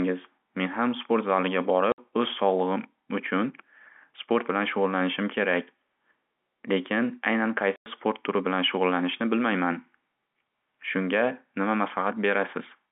Men ham sport zaliga borb, o'z sog'ligim uchun sport bilan shug'ullanishim kerak. Lekin aynan qaysi sport turi bilan shug'ullanishni bilmayman. Shunga nima maslahat berasiz?